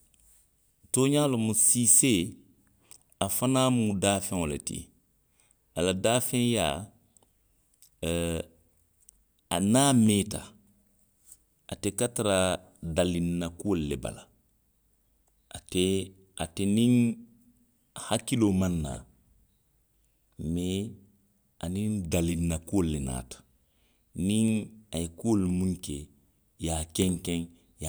Tooňaa siisee, afanaŋ mu daafeŋole ti. A la daafenyaa. a niŋ a meeta ate ka tara dalinna kuolu le bala. a te, a ke niŋ hakkiloo maŋ naa. Mee. aniŋ dalinna kuolu le naata. Niŋ a ye kuolu minnu ke, i ye a kenkeŋ. i ye